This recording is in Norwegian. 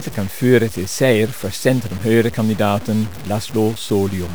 Dette kan føre til seier for sentrum-høyrekandidaten Laszlo Solyom.